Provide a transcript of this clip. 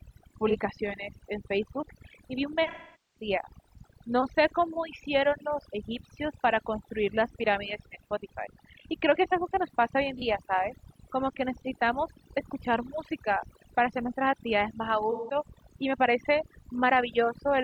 publicaciones en Facebook y vi un meme decía, no sé cómo hicieron los egipcios para construir las pirámides sin Spotify. Y creo que es algo que nos pasa hoy en día, ¿sabes? Como que necesitamos escuchar música para hacer nuestras actividades más a gusto y me parece maravilloso el